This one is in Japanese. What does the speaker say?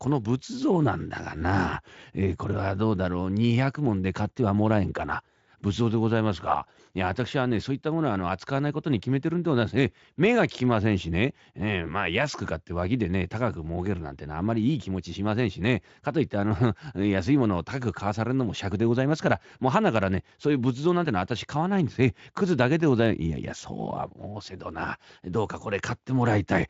この仏像なんだがな、えー、これはどうだろう。200問で買ってはもらえんかな。仏像でございますかいや私はねそういったものはあの扱わないことに決めてるんでございますね目が利きませんしね、えー、まあ安く買って脇でね高く儲けるなんてのはあんまりいい気持ちしませんしねかといってあの 安いものを高く買わされるのも尺でございますからもう花からねそういう仏像なんてのは私買わないんですねクズだけでございますいやいやそうはもうせどなどうかこれ買ってもらいたい